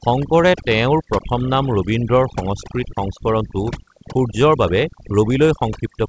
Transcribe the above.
শংকৰে তেওঁৰ প্ৰথম নাম ৰবীন্দ্ৰৰ সংস্কৃত সংস্কৰণটো "সূৰ্য"ৰ বাবে ৰবিলৈ সংক্ষিপ্ত